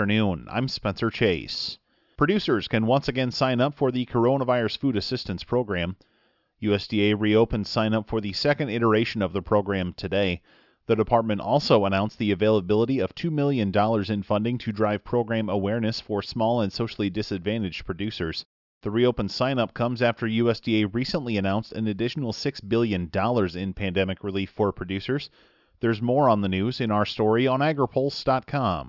afternoon. I'm Spencer Chase. Producers can once again sign up for the Coronavirus Food Assistance Program. USDA reopened sign up for the second iteration of the program today. The department also announced the availability of $2 million in funding to drive program awareness for small and socially disadvantaged producers. The reopen signup comes after USDA recently announced an additional $6 billion in pandemic relief for producers. There's more on the news in our story on agripulse.com.